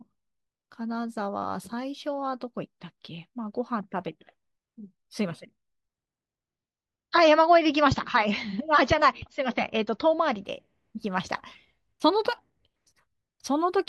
金沢、最初はどこ行ったっけまあ、ご飯食べた。うんすいません。あ、山越えで行きました。はい。あ、じゃない。すいません。えっと、遠回りで行きました。その時その時